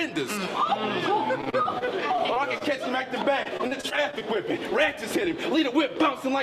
or I could catch him at the back in the traffic whipping, ratchets hit him, lead a whip bouncing